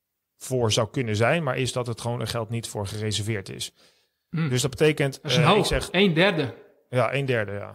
voor zou kunnen zijn, maar is dat het gewoon er geld niet voor gereserveerd is. Hmm. Dus dat betekent. Dat een Ik zeg, een derde. Ja, een derde, ja.